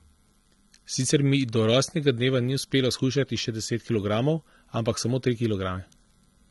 Sicer mi do rojstnega dneva ni uspelo shujšati še deset kilogramov, ampak samo tri kilograme.